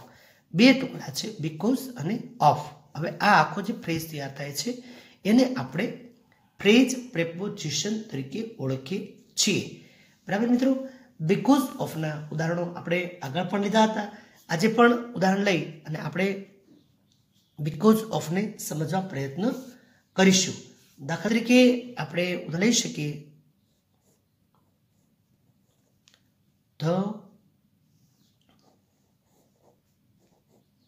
બે ટુકડા છે બિકોઝ અને ઓફ હવે આ આખો જે ફ્રેજ તૈયાર થાય છે એને આપણે ફ્રેજ પ્રેપોઝિશન તરીકે ઓળખીએ છીએ બરાબર મિત્રો બિકોઝ ઓફના ઉદાહરણો આપણે આગળ પણ લીધા હતા આજે પણ ઉદાહરણ લઈ અને આપણે બિકોઝ ઓફને સમજવા પ્રયત્ન કરીશું દાખલા તરીકે આપણે ઉદાહરણ લઈ શકીએ ધ